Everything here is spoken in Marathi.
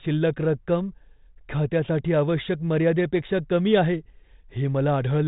शिल्लक रक्कम खात्यासाठी आवश्यक मर्यादेपेक्षा कमी आहे हे मला आढळले